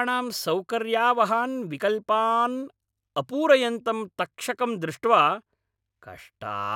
सौकर्यावहान् विकल्पान् अपूरयन्तं तक्षकम् दृष्ट्वा कष्टाय